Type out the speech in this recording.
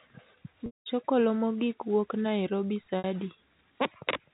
okolo mogik wuok nairobi saa adi